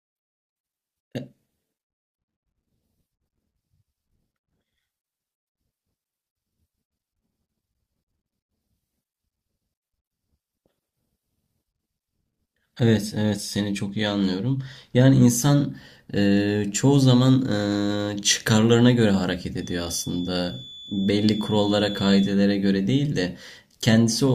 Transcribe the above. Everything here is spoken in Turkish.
E- Evet, evet seni çok iyi anlıyorum. Yani insan e, çoğu zaman e, çıkarlarına göre hareket ediyor aslında. Belli kurallara, kaidelere göre değil de kendisi o-